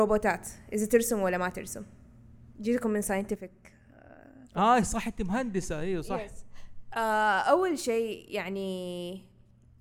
اذا ترسم ولا ما ترسم جيتكم من ساينتفك آه. اه صح انت مهندسه ايوه صح yes. آه اول شيء يعني